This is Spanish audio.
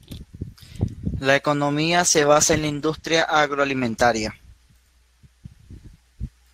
La economía se basa en la industria agroalimentaria.